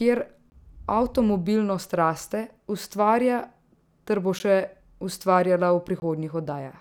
kjer Avtomobilnost raste, ustvarja ter bo še ustvarjala v prihodnjih oddajah.